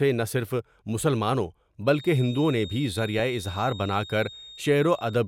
نہ صرف مسلمانوں بلکہ هندؤں نے بھی ذریعہ اظهار بنا کر شعر و ادب